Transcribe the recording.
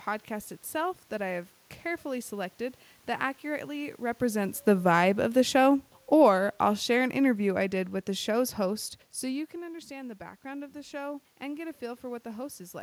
podcast itself that I have carefully selected that accurately represents the vibe of the show, or I'll share an interview I did with the show's host so you can understand the background of the show and get a feel for what the host is